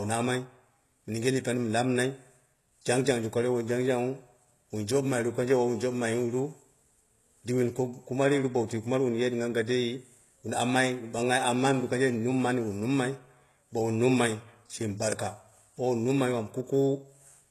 namai, min yinge lɨpen mi lamnai, jan ru kangje wai jangjanga ghu; wun jobɨmai kang ei wowun jobɨmaiyin diwin ko kumariru? Bo wu tai kumari wuri yiwu ɗinga ɗinga dai? Wun amma, wun ɓangnghai amani du kangje wun nummai bo wun nummai shimi barka bo wowun nummailu amu kukuwu,